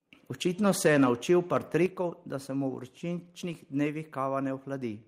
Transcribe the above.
Očitno se je naučil par trikov, da se mu v vročičnih dnevih kava ne ohladi.